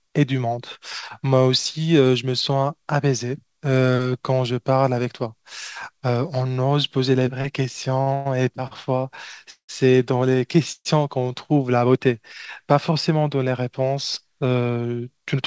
et du monde. Moi aussi, euh, je me sens apaisé euh, quand je parle avec toi. Euh, on ose poser les vraies questions et parfois, c'est dans les questions qu'on trouve la beauté, pas forcément dans les réponses. Euh, tu ne